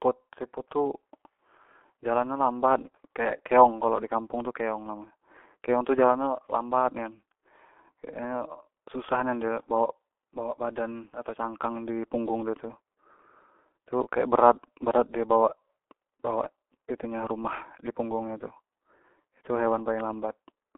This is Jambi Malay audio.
siput, siput tu jalan nyo lambat, kayak keong kalo dikampung tu keong namonyo, keong tu, jalannyo lambat nian, kek nyo susah nian dio bawak-bawak badannyo tau cangkang di punggung dio tu kayak berat-berat dio bawak itu nyo kayak rumah di punggung nyo tu, itu hewan paling lambat.